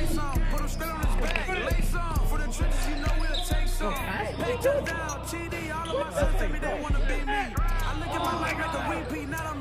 TD, all of my wanna be me. I look at my life like a repeat, not on